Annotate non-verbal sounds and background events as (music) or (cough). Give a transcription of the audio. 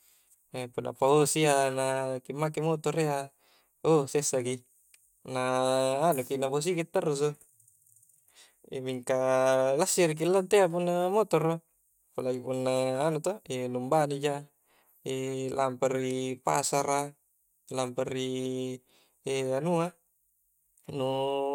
(hesitation) punna pahosi iya na ki make motoro iya ou sessaki na anuki na bosi ki tarrusu (hesitation) mingka lassiriki ante iya punna motoro apalagi punna anu to nu ambani ja (hesitation) lampa ri pasara lampa ri (hesitation) anua nu